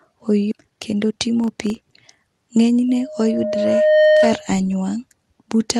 oyom kendo otimo pii .Ng'enyne oyudore kar anywang' but